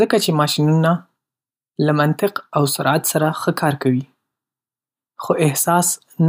ځکه چې ماشینونه له منطق او سرعت سره خه کار کوي، خو احساس